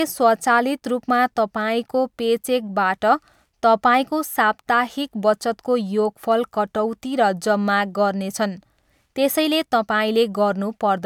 स्वचालित रूपमा तपाईँको पेचेकबाट तपाईँको साप्ताहिक बचतको योगफल कटौती र जम्मा गर्नेछन्, त्यसैले तपाईँले गर्नुपर्दैन।